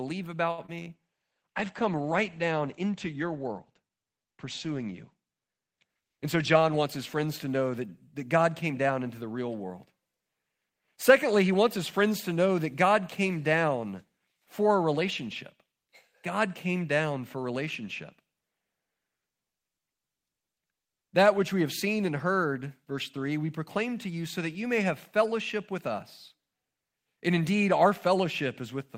believe about me, I've come right down into your world pursuing you. And so John wants his friends to know that, that God came down into the real world. Secondly, he wants his friends to know that God came down for a relationship. God came down for relationship. That which we have seen and heard, verse 3, we proclaim to you so that you may have fellowship with us. And indeed, our fellowship is with the